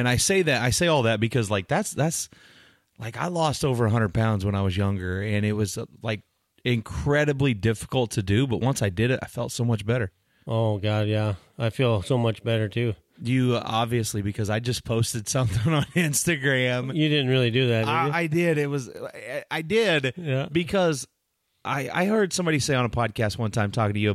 I say that, I say all that because, like, that's, that's, like, I lost over 100 pounds when I was younger, and it was uh, like incredibly difficult to do. But once I did it, I felt so much better. Oh, God, yeah. I feel so much better, too. You obviously because I just posted something on Instagram. You didn't really do that. Did I, I, did. It was I, I did yeah. because I I heard somebody say on a podcast one time talking to you